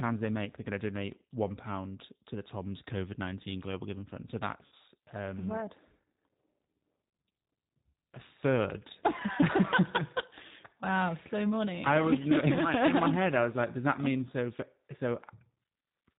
they make, they're going to donate £1 to the Tom's COVID 19 Global Giving Fund. So that's. Um, a third. A third. wow, slow money. I was, no, in, my, in my head, I was like, does that mean so for so